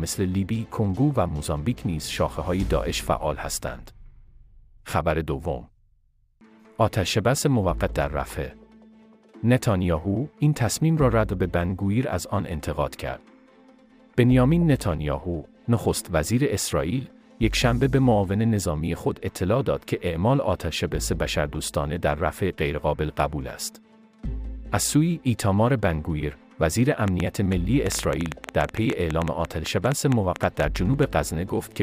مثل لیبی، کنگو و موزامبیک نیز شاخه های داعش فعال هستند. خبر دوم آتش بس موقت در رفه نتانیاهو این تصمیم را رد به بنگویر از آن انتقاد کرد. بنیامین نتانیاهو، نخست وزیر اسرائیل، یک شنبه به معاون نظامی خود اطلاع داد که اعمال آتش بس بشردوستانه در رفع غیرقابل قبول است. از سوی ایتامار بنگویر، وزیر امنیت ملی اسرائیل در پی اعلام آتشبس موقت در جنوب غزنه گفت که